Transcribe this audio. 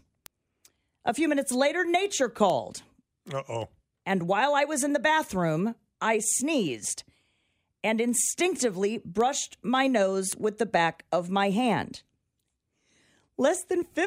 A few minutes later, nature called. Uh oh. And while I was in the bathroom, I sneezed and instinctively brushed my nose with the back of my hand. Less than